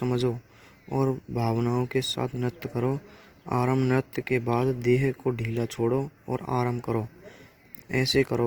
समझो और भावनाओं के साथ नाट करो। आराम नृत्य के बाद देह कोटिला छोड़ो और आराम, करो ऐसे करोगे